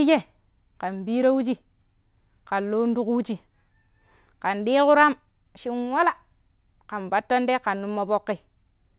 dikkei kam bire wuji kam luun ti ku wuji. Kan dikiru am sin wala ka patto ta ye kan nummo foki.